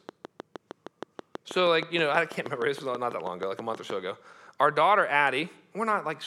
So, like, you know, I can't remember, this was not that long ago, like a month or so ago. Our daughter, Addie, we're not like